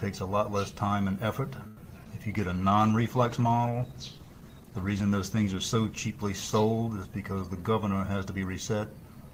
takes a lot less time and effort. If you get a non-reflex model, the reason those things are so cheaply sold is because the governor has to be reset,